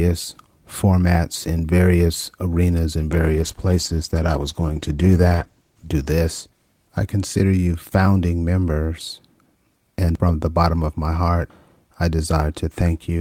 formats in various arenas in various places that I was going to do that, do this. I consider you founding members, and from the bottom of my heart, I desire to thank you